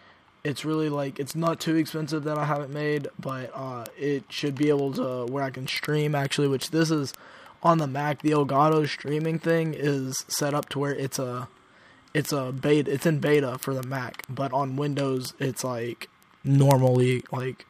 it's really like it's not too expensive that I haven't made, but uh, it should be able to where I can stream actually. Which this is on the Mac. The Elgato streaming thing is set up to where it's a it's a beta. It's in beta for the Mac, but on Windows it's like normally like